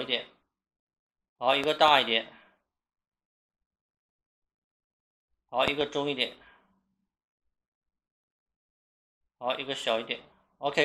一点。好，一个大一点。好，一个中一点。好，一个小一点，OK，